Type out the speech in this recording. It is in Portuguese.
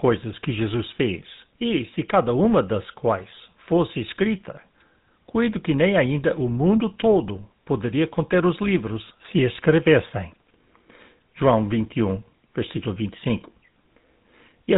coisas que Jesus fez, e se cada uma das quais fosse escrita, cuido que nem ainda o mundo todo poderia conter os livros se escrevessem. João 21, versículo 25. E